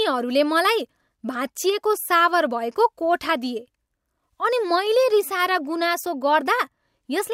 तिनीहरूले मलाई भाँचिएको सावर भएको कोठा दिए अनि मैले रिसाएर गुनासो गर्दा यसलाई